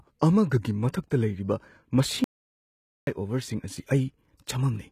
ꯑꯃꯒ-ꯑꯃꯒꯒꯤ ꯃꯊꯛꯇ ꯂꯩꯔꯤꯕ ꯃꯁꯤꯡ ꯐ꯭ꯂꯥꯏꯑꯣꯚꯔꯁꯤꯡ ꯑꯁꯤ ꯑꯩ ꯆꯃꯝꯅꯩ꯫